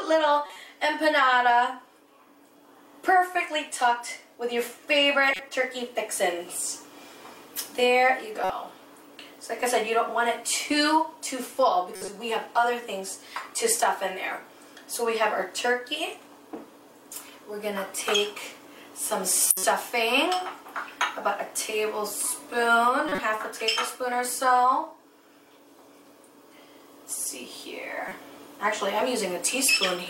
little empanada perfectly tucked with your favorite turkey fixins. There you go. So like I said, you don't want it too, too full because we have other things to stuff in there. So we have our turkey. We're gonna take some stuffing, about a tablespoon or half a tablespoon or so. Let's see here. Actually, I'm using a teaspoon